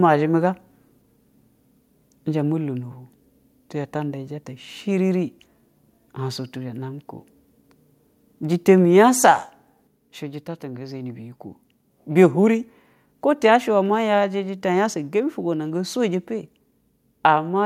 ma zhami ga, ihzha ma lono bu tizha ta nda iyi shiriri, ahasa nami oko, jɛta nyasa, shɛjɛta nga zɛni biyikwo gɛ biri, ko tɛya shɛ ma nyaji jɛta nyasa, tɛ sɛmbi fugwo nɛ ngɛ sojɛ ɛpɛjɛta. Ama